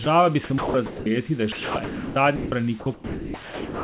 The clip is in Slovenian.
Država bi se morala zavedati, da je šola zadnjih branikov